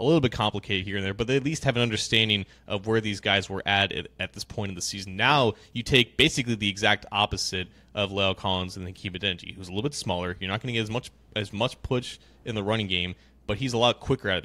a little bit complicated here and there, but they at least have an understanding of where these guys were at at, at this point in the season. Now you take basically the exact opposite of La'el Collins and then Hakeem Adeniji, who's a little bit smaller. You're not going to get as much as much push in the running game but he's a lot quicker out of